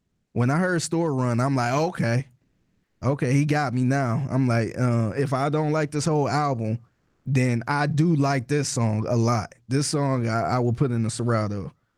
When I heard Store Run, I'm like, okay, okay, he got me now. I'm like, uh, if I don't like this whole album, then I do like this song a lot. This song I, I will put in the Serato.